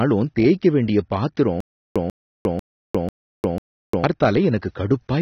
நாளும் தேய்க்க வேண்டிய பாத்திரம் பார்த்தாலே எனக்கு கடுப்பா